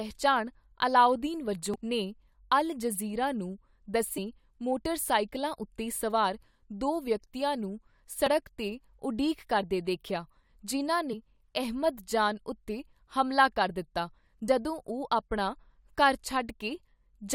ਪਹਿਚਾਣ ਅਲਾਉਦੀਨ ਵਜੋਂ ਨੇ ਅਲ ਜਜ਼ੀਰਾ ਨੂੰ ਦੱਸਿਆ ਨੇ ਮੋਟਰ-ਸਾਈਕਲਾਂ ਉੱਤੇ ਸਵਾਰ ਦੋ ਵਿਅਕਤੀਆਂ ਨੂੰ ਸੜਕ 'ਤੇ ਉਡੀਕ ਕਰਦੇ ਦੇਖਿਆ, ਜਿਨ੍ਹਾਂ ਨੇ ਅਹਿਮਦ ਜਾਨ ਉੱਤੇ ਹਮਲਾ ਕਰ ਦਿੱਤਾ ਜਦੋਂ ਉਹ ਆਪਣਾ ਘਰ ਛੱਡ ਕੇ